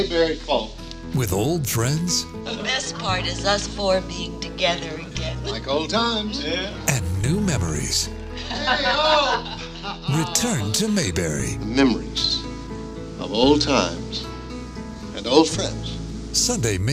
Mayberry folk. With old friends. The best part is us four being together again. Like old times. Yeah. And new memories. Hey, oh! Return to Mayberry. The memories of old times and old friends. Sunday, May